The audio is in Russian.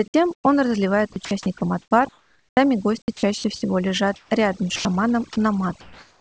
Затем он разливает участникам отвар, сами гости чаще всего лежат рядом с шаманом на матах.